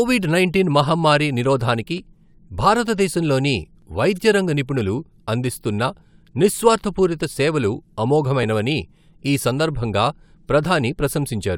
Covid nineteen మహమ్మారి నిరోధానికి భారతదేశంలోని వైద్యరంగ నిపుణులు అందిస్తున్న నిస్వార్థపూరిత సేవలు అమోఘమైనవని. ఈ సందర్భంగా ప్రధాని ప్రశంసించారు.